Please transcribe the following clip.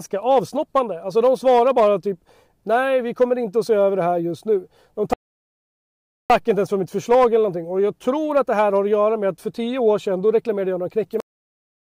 avsnoppande. Alltså de svarar bara typ Nej, vi kommer inte att se över det här just nu. De tackar inte ens för mitt förslag eller någonting. Och jag tror att det här har att göra med att för tio år sedan då reklamerade jag några knäckemackor